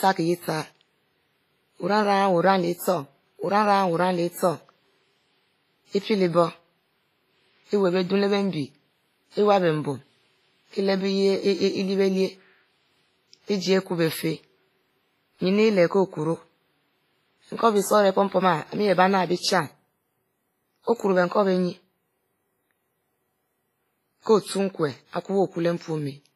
chri-chri wu ran-ran leh nchong epic leh bon iwu biedum leh bie iyeih bicbinn kie lebiue yah elyieh bie lie ijic akubo afie nyin eliekie okuro cup ishu ari pomkie pom ari rie bie bom arinaira bie chin oriku ro bie cup bie nyin kó uturnkur kie ari kukwo leh ipoh mpa